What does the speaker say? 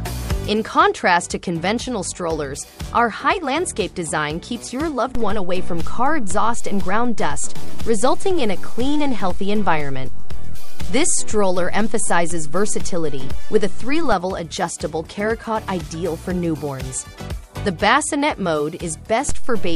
In contrast to conventional strollers, our high landscape design keeps your loved one away from car exhaust and ground dust, resulting in a clean and healthy environment. This stroller emphasizes versatility with a three-level adjustable carrycot ideal for newborns. The bassinet mode is best for